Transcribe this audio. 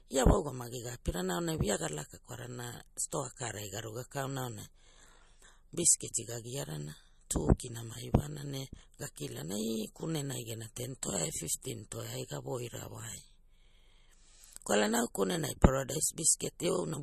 ia wa ugamagi ga gapirana aunai ia ga laka kwarana stoa karai ga ruga kauna aonai bisketi ga giarana, tukina ma iwana ne ga kilana e ekunena gena ten toea ea fiftin toea inai ga voira wai kwalana au kunenai paradais bisket e auna